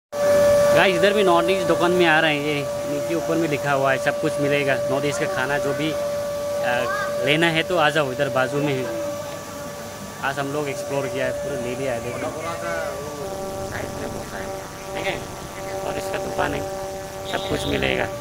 guys इधर भी north east दुकान में आ रहे हैं ये नीचे ऊपर में लिखा हुआ है सब कुछ मिलेगा नॉर्थ ईस्ट का खाना जो भी आ, लेना है तो आ जाओ इधर बाजू में है आज हम लोग एक्सप्लोर किया है पूरा ले लिया है देखें और इसका दुकान है सब कुछ मिलेगा